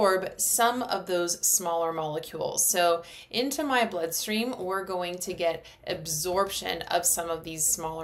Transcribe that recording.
some of those smaller molecules. So into my bloodstream, we're going to get absorption of some of these smaller